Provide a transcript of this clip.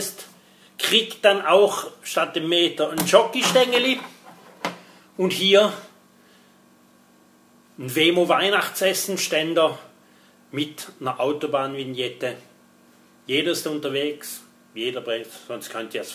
ist, kriegt dann auch statt dem Meter ein Jockeystängeli und hier ein Wemo Weihnachtsessenständer mit einer Autobahnvignette. Jeder ist unterwegs, jeder bringt, sonst könnt ihr es